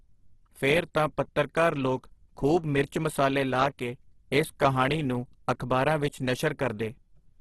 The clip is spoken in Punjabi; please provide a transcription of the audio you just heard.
ਫੇਰ ਤਾਂ ਪੱਤਰਕਾਰ ਲੋਕ ਖੂਬ ਮਿਰਚ-ਮਸਾਲੇ ਲਾ ਕੇ ਇਸ ਕਹਾਣੀ ਨੂੰ ਅਖਬਾਰਾਂ ਵਿਚ ਨਸ਼ਰ ਕਰਦੇ.